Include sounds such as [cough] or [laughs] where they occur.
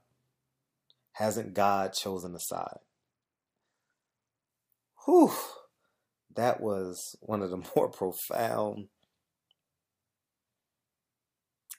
hasn't God chosen a side? Whew that was one of the [laughs] more profound